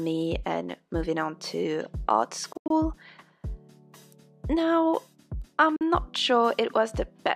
me and moving on to art school. Now, I'm not sure it was the